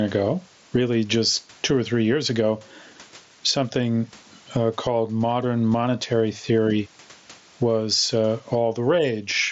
ago really just two or three years ago something uh, called modern monetary theory was uh, all the rage